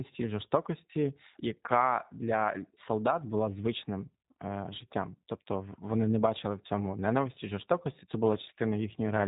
жорстокості, яка для солдат була звичним Е, життям. Тобто вони не бачили в цьому ненависті, жорстокості, це була частина їхньої